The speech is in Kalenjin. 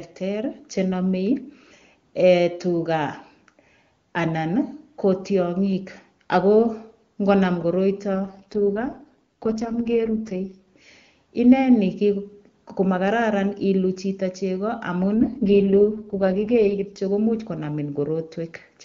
cheterter chenomei tuga anan ko tyong'ik ako ngonam koroito tuga kocham kerutei ineni komakararan ilu chito cheko amun ngilu kukakikei kityo komuch korotwek